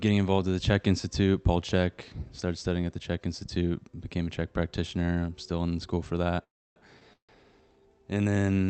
getting involved at the CHEK Institute, Paul Chek, started studying at the CHEK Institute, became a CHEK practitioner. I'm still in school for that. And then